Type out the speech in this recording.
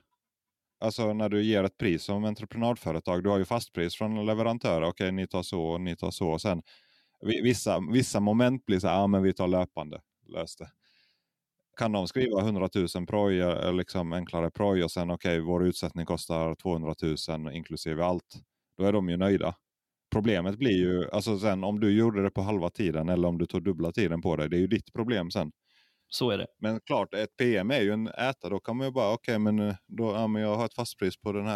Alltså när du ger ett pris som entreprenadföretag. Du har ju fastpris från leverantörer. Okej, ni tar så och ni tar så. Och sen, vissa, vissa moment blir så här, ja men vi tar löpande. Lös det. Kan de skriva 100 000 proj, eh, liksom enklare proj och sen okej, okay, vår utsättning kostar 200 000 inklusive allt. Då är de ju nöjda. Problemet blir ju, alltså sen om du gjorde det på halva tiden eller om du tog dubbla tiden på dig. Det är ju ditt problem sen. Så är det. Men klart, ett PM är ju en äta. Då kan man ju bara, okej, okay, men, eh, ja, men jag har ett fast pris på den här